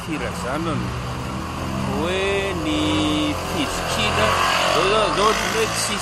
firazanana hoe ny fizokila zaozany zaatranyhoe